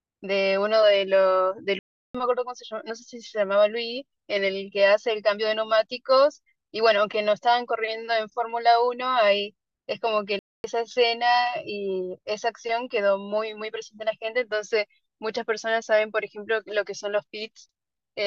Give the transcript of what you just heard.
uno de los de me acuerdo cómo se llama, no sé si se llamaba Luigi en el que hace el cambio de neumáticos, y bueno, aunque no estaban corriendo en Fórmula Uno ahí es como que esa escena y esa acción quedó muy, muy presente en la gente, entonces muchas personas saben, por ejemplo, lo que son los pits